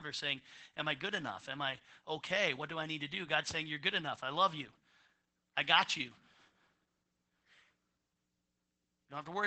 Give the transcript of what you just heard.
saying, Am I good enough? Am I okay? What do I need to do? God's saying, You're good enough. I love you. I got you. You don't have to worry